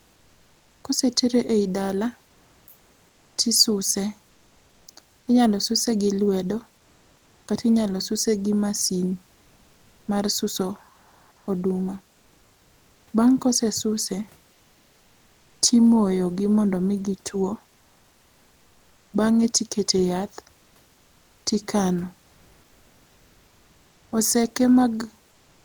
Kosetere ei dala to isuse, inyalo suse gi lwedo kata inyal suse g masin mar suso oduma. Bang' kosesuse timoyogi mondo migituo, bange tikete yath tikano. Oseke mag